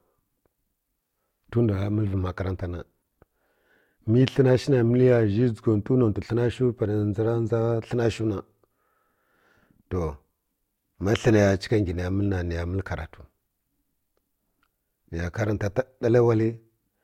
tum nda wa məl vi makarata na mə hə na shi na məl yo zhi dʒiga nfwi nontə hə na shiw panə fʒa ra dʒa hə na shiw na to ma hə ha ngi ni ya chika məl na ni ya məl karatu ni karanta ta ɗalə wari